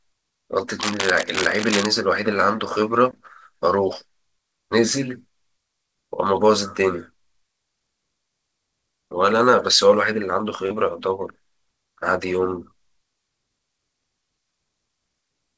غلطة مين الع- اللعيب اللي نزل الوحيد اللي عنده خبرة أروح نزل وقام باظ الدنيا ولا أنا بس هو الوحيد اللي عنده خبرة يعتبر قعد يوم